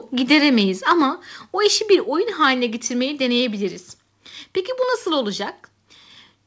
gideremeyiz ama o işi bir oyun haline getirmeyi deneyebiliriz. Peki bu nasıl olacak?